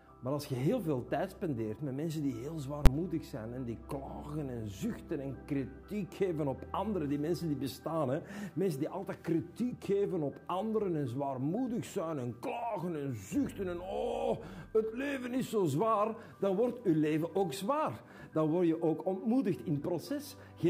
Maar als je heel veel tijd spendeert met mensen die heel zwaarmoedig zijn en die klagen en zuchten en kritiek geven op anderen, die mensen die bestaan, hè? mensen die altijd kritiek geven op anderen en zwaarmoedig zijn en klagen en zuchten en oh, het leven is zo zwaar, dan wordt je leven ook zwaar. Dan word je ook ontmoedigd in het proces. Je